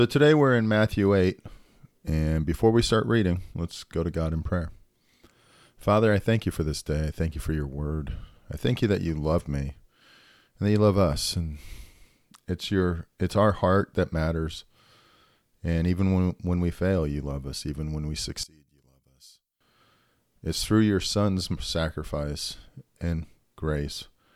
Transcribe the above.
today we're in Matthew 8, and before we start reading, let's go to God in prayer. Father, I thank you for this day. I thank you for your word. I thank you that you love me and that you love us. And it's your it's our heart that matters. And even when, when we fail, you love us. Even when we succeed, you love us. It's through your Son's sacrifice and grace